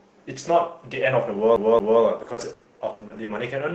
it's not the end of the world what because ultimately money can earn